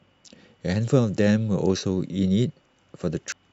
A handful of them were also in IT for the thrill